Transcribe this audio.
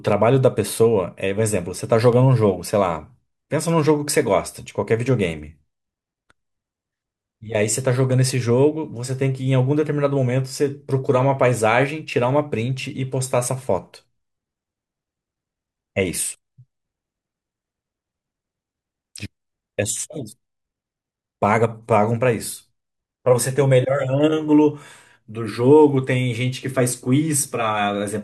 trabalho da pessoa é, por exemplo, você tá jogando um jogo, sei lá, pensa num jogo que você gosta, de qualquer videogame. E aí você tá jogando esse jogo, você tem que em algum determinado momento você procurar uma paisagem, tirar uma print e postar essa foto. É isso. É só isso. Paga, pagam para isso. Para você ter o melhor ângulo do jogo, tem gente que faz quiz para, por exemplo,